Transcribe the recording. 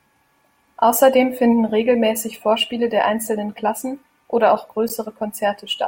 Außerdem finden regelmäßig Vorspiele der einzelnen Klassen oder auch größere Konzerte statt.